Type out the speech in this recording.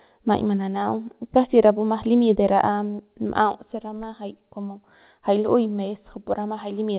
maiñ mananaung casi rapu mas limy de ran'a m'au se rama jay como jay lu'uey mes kujupu rama jay limy